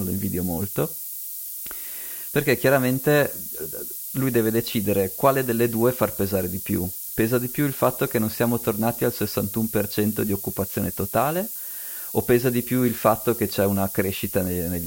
lo invidio molto, perché chiaramente eh, lui deve decidere quale delle due far pesare di più. Pesa di più il fatto che non siamo tornati al 61% di occupazione totale, o pesa di più il fatto che c'è una crescita neg- negli